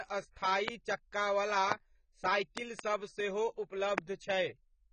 स्थायी चक्कावला साइकिलसब सेहो उपलब्ध छै।